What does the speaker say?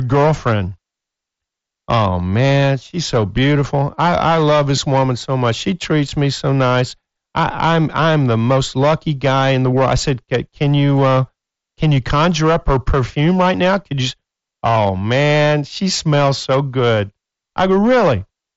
girlfriend. Oh man, she's so beautiful. I, I love this woman so much. She treats me so nice. I, am I'm, I'm the most lucky guy in the world. I said, can you uh, can you conjure up her perfume right now? Could you? Oh man, she smells so good. I go really.